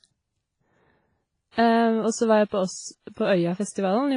Og så var jeg på oss på Øyafestivalen i